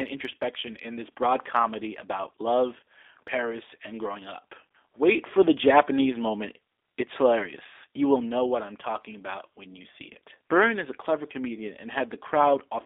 and introspection in this broad comedy about love, Paris, and growing up. Wait for the Japanese moment. It's hilarious. You will know what I'm talking about when you see it. Buran is a clever comedian and had the crowd